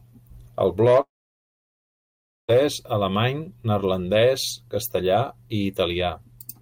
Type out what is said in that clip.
El blog francès, alemany, neerlandès, castellà i italià.